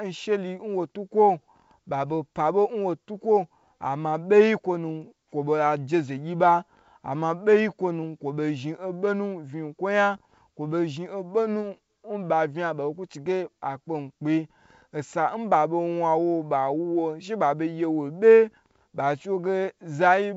nsheliyi nwo tukwo, abo pabo nwo tukwo ama boyi kwonu kwo bo la je zegyi ba, ama bo yi kwo nu kwo bo zhin bo bniyin kwo yan, kwo bo bo zhin bonu riba vniya boku chige akpe mi kpe osa n ba bo wan bawu wo she babe gue wo bye ba chiwoge zayi